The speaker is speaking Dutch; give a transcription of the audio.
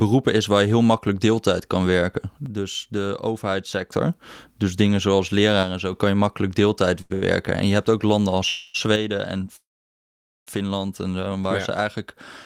beroepen is waar je heel makkelijk deeltijd kan werken. Dus de overheidssector. Dus dingen zoals leraar en zo kan je makkelijk deeltijd werken. En je hebt ook landen als Zweden en Finland en zo, waar ze eigenlijk de verdeling van het werk.